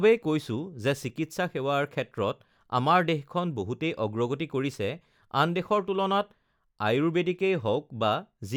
কৈছোঁ যে চিকিৎসা সেৱাৰ ক্ষেত্ৰত আমাৰ দেশখন বহুতেই অগ্ৰগতি কৰিছে আন দেশৰ তুলনাত আ আয়ুৰ্বেদিকেই হওঁক বা